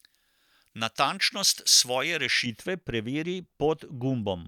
Natančnost svoje rešitve preveri pod gumbom.